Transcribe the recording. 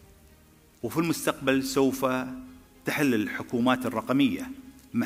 وفي المستقبل سوف تحل الحكومات الرقمية